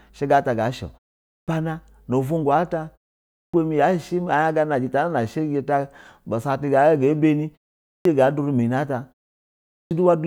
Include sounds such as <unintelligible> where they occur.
shɛ ga na gashɛ ban nu vwnga ata ubuyiko mɛ ujɛta ubu stati <unintelligible> ga durɛ manɛ shɛ do ba dula